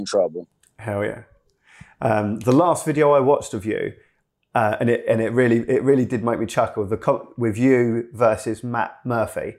in trouble. Hell yeah. Um, the last video I watched of you, uh, and it and it really it really did make me chuckle. The co- with you versus Matt Murphy,